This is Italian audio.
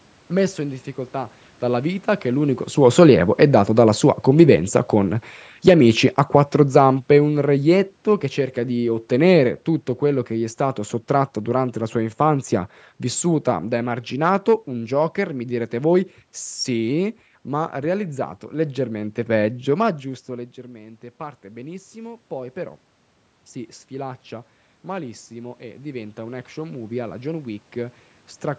messo in difficoltà dalla vita che l'unico suo sollievo è dato dalla sua convivenza con gli amici a quattro zampe, un reietto che cerca di ottenere tutto quello che gli è stato sottratto durante la sua infanzia vissuta da emarginato, un Joker, mi direte voi, sì, ma realizzato leggermente peggio, ma giusto leggermente, parte benissimo, poi però si sfilaccia malissimo e diventa un action movie alla John Wick